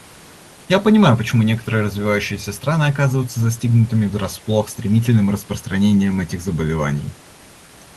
Я понимаю, почему некоторые развивающиеся страны оказываются застигнутыми врасплох стремительным распространением этих заболеваний.